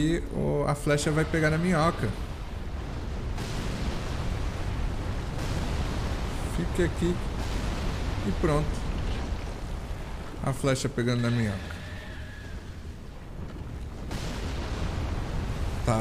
a flecha vai pegar na minhoca. Fique aqui. E pronto. A flecha pegando na minhoca. Tá